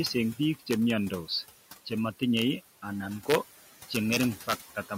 eng' bik che miandos che matinye anan ko che ng'ering' Factor